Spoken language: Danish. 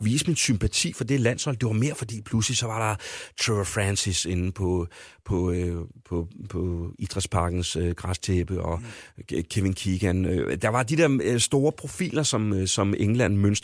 vise min sympati for det landshold. Det var mere fordi, pludselig så var der Trevor Francis inde på på, på, øh, på, på Idrætsparkens øh, græstæppe, og mm. Kevin Keegan. Øh, der var de der øh, store profiler, som, øh, som England mønstrede